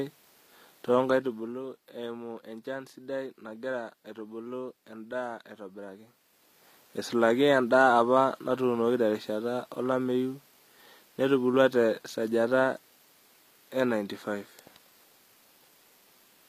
too nkaitubulu eimu enchan sidai nagira aitubulu endaa aitobiraki, eisulaki endaa apa natuunoki terishata olameyu netubulua te sajata e 95.